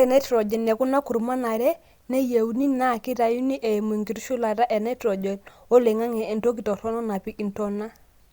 nitrogen ekuna kurman are nayieuni naa keitayuni eimu enkitushulata e nitrogen oloing'ang'e te ntoki toronok napik intona